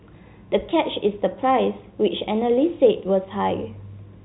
the catch is the price which analysts said was high